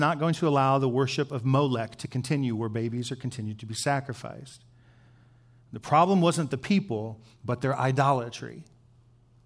not going to allow the worship of Molech to continue where babies are continued to be sacrificed. The problem wasn't the people, but their idolatry.